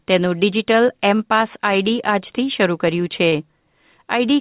તેનું digital એમપાસ ID આજથી શરૂ કર્યું છે આઈડી